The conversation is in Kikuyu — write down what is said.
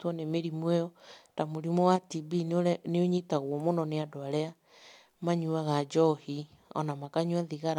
nĩ mĩrimũ ĩyo, ta mũrimũ wa TB nĩ ũnyitagwo mũno nĩ andũ arĩa manyuaga njohi, ona makanyua thigara.